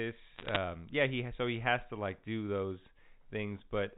this, um, yeah, he, so he has to, like, do those things, but,